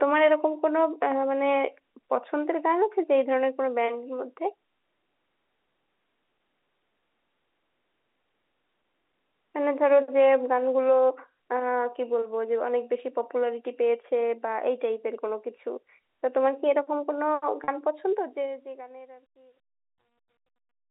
তোমার এরকম কোনো আহ, মানে পছন্দের গান আছে যে এই ধরনের কোনো ব্যান্ডের মধ্যে মানে ধরো যে গানগুলো আহ কি বলবো যে অনেক বেশি পপুলারিটি পেয়েছে বা এই টাইপের কোনো কিছু তো তোমার কি এরকম কোনো গান পছন্দ যে যে গানের আর কি আহ বলতে হবে যে